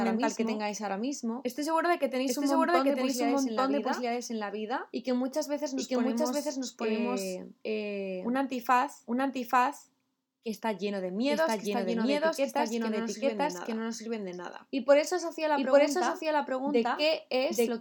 mental que tengáis ahora mismo, estoy segura de que tenéis un montón de posibilidades en la vida y que muchas veces nos ponemos eh, un antifaz que está lleno de miedos, que está lleno de etiquetas que no nos sirven de nada. Y por eso os hacía la pregunta de